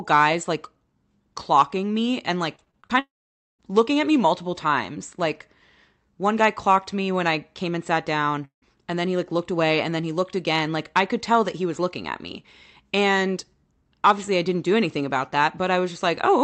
guys like clocking me and like kind looking at me multiple times. Like one guy clocked me when I came and sat down, and then he like looked away, and then he looked again. Like I could tell that he was looking at me, and obviously I didn't do anything about that, but I was just like, oh,